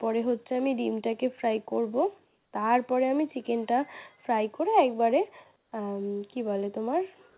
হচ্ছে আমি ডিমটাকে ফ্রাই করব তারপরে আমি চিকেনটা ফ্রাই করে একবারে কি বলে তোমার